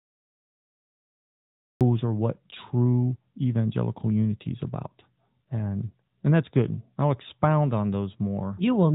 councils, those are what true evangelical unity is about. And and that's good. I'll expound on those more. You will